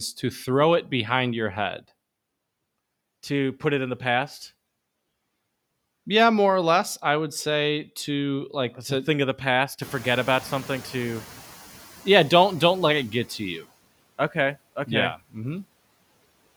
to throw it behind your head. To put it in the past. Yeah, more or less. I would say to like to, to think of the past, to forget about something, to yeah, don't don't let it get to you. Okay. Okay. Yeah. Mm-hmm.